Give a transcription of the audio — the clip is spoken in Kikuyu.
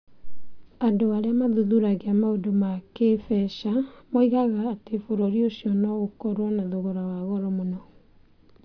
Andũ arĩa mathuthuragia maũndũ ma kĩĩmbeca moigaga atĩ bũrũri ũcio no ũkorũo na thogora wa goro mũno.